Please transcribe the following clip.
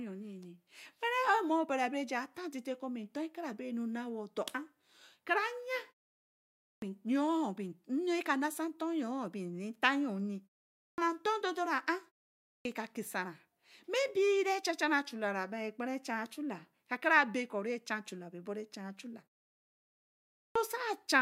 amor obai bara jai tan tite koo mii nton karaba nu dor a en karayan yor ano ka nasa ton yan, nara ton dor dor en ke ka kar kasen may be re chamra chula karaba bai kparan chan chula kaka bai koo re chan chula sa chan